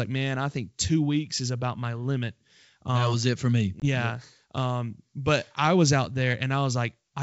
like, man, I think two weeks is about my limit. Um, that was it for me. yeah. yeah. Um, but I was out there and I was like, I